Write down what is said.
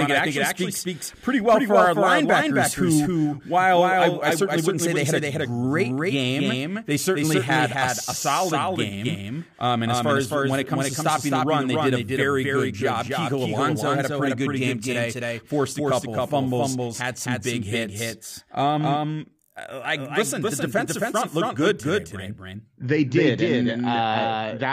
front. I think it actually speaks pretty well for our linebackers, who, while I, I, certainly wouldn't say they had a great game, they certainly had a solid game. Um, and as far as when it comes to stopping the run, they did a very good job. Kiko Alonso had a pretty good game today, forced a couple of fumbles, had some big hits. Um, I listen, the defensive front looked good today, Brain. They did, and uh,